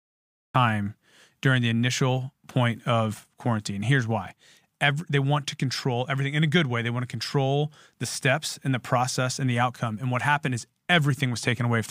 hardest time during the initial point of quarantine. Here's why. Every, they want to control everything in a good way. They want to control the steps and the process and the outcome. And what happened is everything was taken away